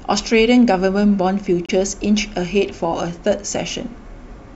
Australian government bond futures inched ahead for a third session